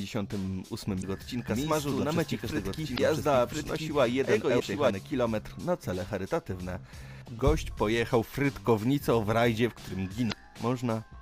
58 każdego odcinka smażył dla wszystkich frytki, jazda przynosiła 1 euro przejechany kilometr na cele charytatywne. Gość pojechał frytkownicą w rajdzie, w którym giną Można?